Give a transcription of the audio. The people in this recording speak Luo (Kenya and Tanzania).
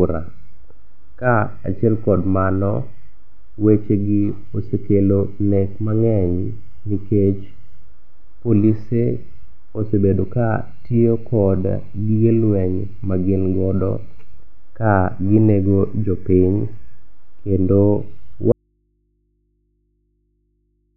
kura. Kaachiel kod mano, weche gi osekelo nek mang'eny nikech polise osebedo ka tiyo gi gige lweny magin godo ka ginego jopiny kendo